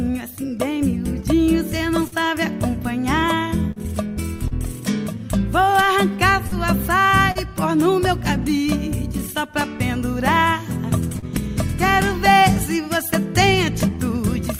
assim bem miudinho, cê não sabe acompanhar. Vou arrancar sua saia e pôr no meu cabide só pra pendurar.